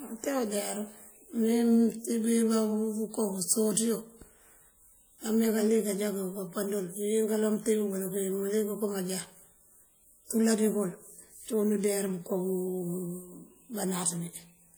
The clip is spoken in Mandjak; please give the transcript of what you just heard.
kate udeyar, uleer wí mëntíb wí bá bëko bësotiyo ame kalik kajá këpëndul. Iwín kaloŋ mëntíb bul këwín mëlik këma já tula dí bul. Cúun udeyar bëko banaţ bí.